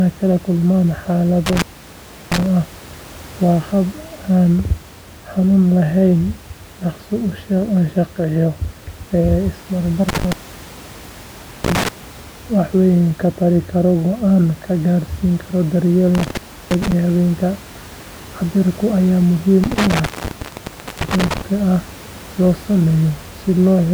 la kulmaan xaalado ah. Waa hab aan xanuun lahayn, dhaqso u shaqeeya, islamarkaana wax weyn ka tari kara go’aan ka gaarista daryeelka ee haweenka. Cabirkan ayaa muhiim joogto ah loo sameeyo si loo